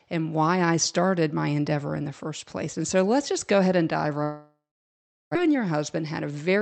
and why I started my endeavor in the first place. And so let's just go ahead and dive right and your husband had a very